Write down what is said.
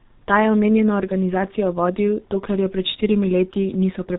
Ta je omenjeno organizacijo vodil, dokler je pred štirimi leti niso